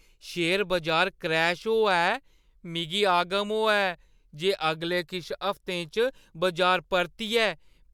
share बजार crash होआ ऐ, मिगी आगम होआ ऐ जे अगले किश हफ्तें च बजार परतियै